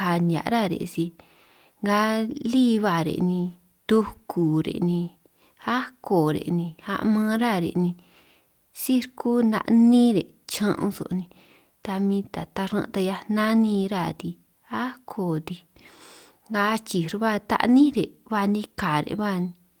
ka nihia' rá re' si nga lí ba re' ni tuku re' ni ako re' ni, a'man rá re' ni sí rkú 'na' ní re' chaan' so' ni ta min ta taran' ta 'hiaj nanin rá ti akó ti, nga achij ruba ta'ní re' ba nika re'